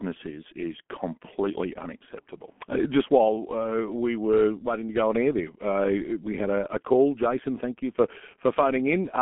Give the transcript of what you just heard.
businesses is completely unacceptable. Uh, just while uh, we were waiting to go on air, there we had a, a, call. Jason, thank you for, for phoning in,